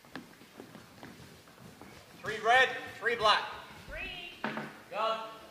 Three red, three black.